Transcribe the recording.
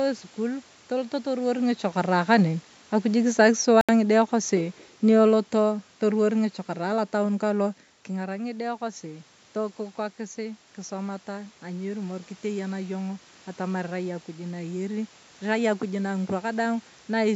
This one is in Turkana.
esukul, todoto torowar ng’icherai kanen, akuj kisaki suwa ng’ide kosi nieloto toruwar ng’ichokorai alotaon kalo, king’arak ng’ide kosi to kikokisi kisomata anyierumor kiteyana yong’o atamar irai akuju na iyeri irai ajuk na ng’irwa kadaang nan a